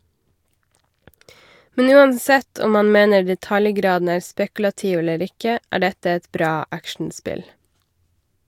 Men uansett om man mener detaljgraden er spekulativ eller ikke, er dette et bra actionspill .